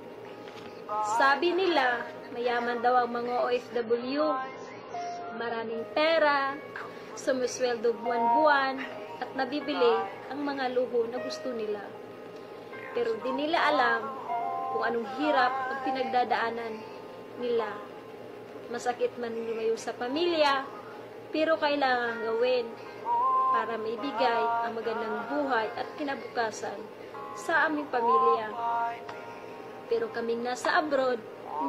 Sabi nila, mayaman daw ang mga OFW. Maraming pera, sumusweldo buwan-buwan, at nabibili ang mga luho na gusto nila. Pero di nila alam kung anong hirap ang pinagdadaanan nila. Masakit man lumayo sa pamilya, pero kailangan gawin para maibigay ang magandang buhay at kinabukasan sa aming pamilya. Pero kaming nasa abroad,